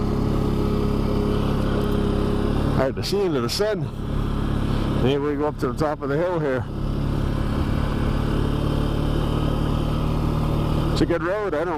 Hard to see into the sun. Maybe we go up to the top of the hill here. a good road. I don't